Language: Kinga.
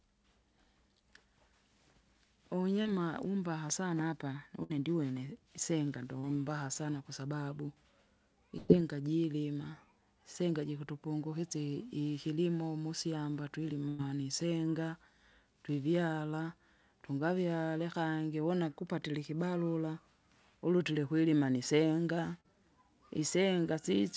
unyama umbaha sana apa une ndiwene isenga ndombaha sana kwasababu, isenga jiirima, isenga jikutupungukisya i- ikilimo musyamba twilimani isenga, twivyala, tungavyale akangi vona kupatile ikibarura, ulu tulikwilima nisenga. Isenga sisyo